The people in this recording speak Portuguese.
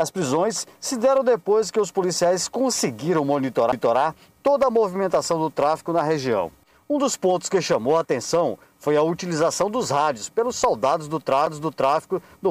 As prisões se deram depois que os policiais conseguiram monitorar toda a movimentação do tráfico na região. Um dos pontos que chamou a atenção foi a utilização dos rádios pelos soldados do tráfico no